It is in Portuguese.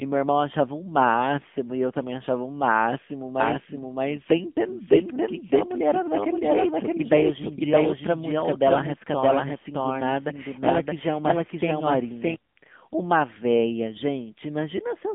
E meu irmão achava o um máximo. E eu também achava o um máximo. Mas sem entender por que aquela mulher era daquele jeito. E daí hoje em dia outra música dela retorna assim do nada, ela que já é uma senhorinha. Uma véia, gente, imagina a